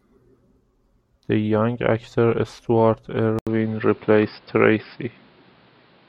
The young actor Stuart Erwin replaced Tracy.